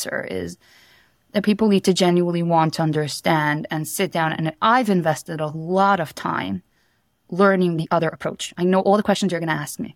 is that people need to genuinely want to understand and sit down. And I've invested a lot of time learning the other approach. I know all the questions you're going to ask me.